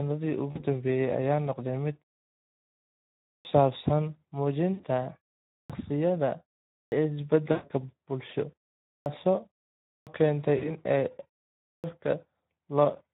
sanadihii ugu dambeeyay ayaa noqday mid saabsan muujinta shakhsiyadda isbeddelka bulsho, taasoo keentay in dharka la